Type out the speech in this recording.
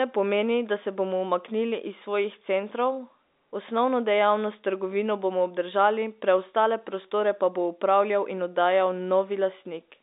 pomeni, da se bomo umaknili iz svojih centrov, osnovno dejavnost, trgovino, bomo obdržali, preostale prostore pa bo upravljal in oddajal novi lastnik.